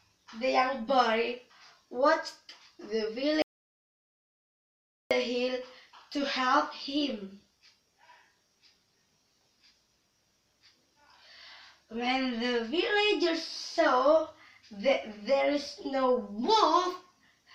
The young boy watched the villagers hill to help him. When the villagers saw that there is no wolf,